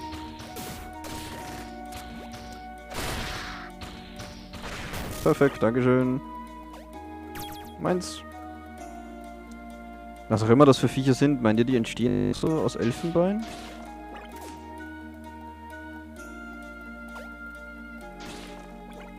Perfekt, Dankeschön meins. Was auch immer das für Viecher sind, meint ihr, die entstehen auch so aus Elfenbein?